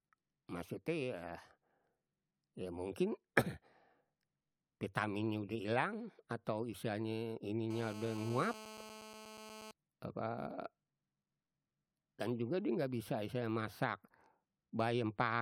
maksute yah ya mungkin vitaminnya udeh ilang atau istilahnye ininye udah nguap apa dan juga die gak bisa istilahnye masak bayem